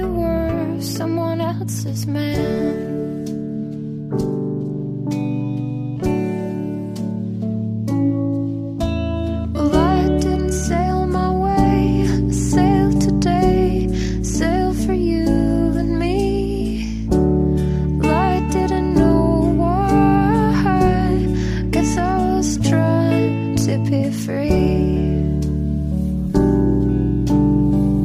were, someone else's man.